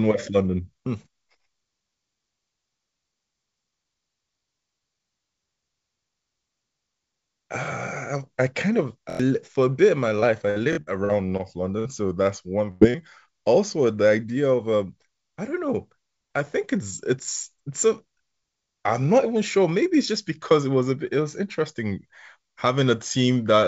West London. Hmm. Uh, I, kind of, I li- for a bit of my life, I lived around North London, so that's one thing. Also, the idea of, um, I don't know, I think it's it's it's a, I'm not even sure. Maybe it's just because it was a bit, it was interesting having a team that